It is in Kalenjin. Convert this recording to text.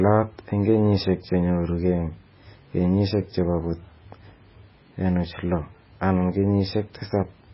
kowalat eng kenyishek che choru keeng kenyishek chebo put kenuch loo ana kenyishek tisab